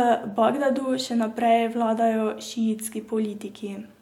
Bagdadu še naprej vladajo šiitski politiki.